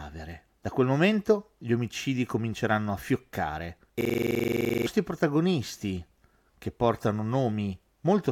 cadavere. Da quel momento gli omicidi cominceranno a fioccare nostri protagonisti, che portano nomi molto